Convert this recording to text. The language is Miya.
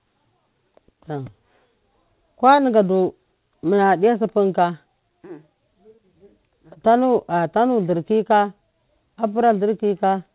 kwadigadu muna diya supunka tam hirkhu ka a pura lurki ka